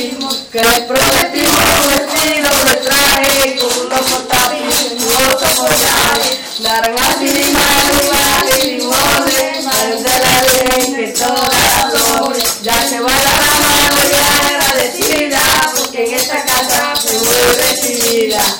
que le prometimos vestido de traje, con unos tapiz, oso follaje, naranjas y limones, limones y limones, manos de la Virgen que toda la flor, ya se va la voy muy agradecida, porque en esta casa me voy recibida.